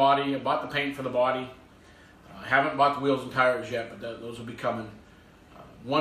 body, I bought the paint for the body. Uh, I haven't bought the wheels and tires yet, but those will be coming. Uh, once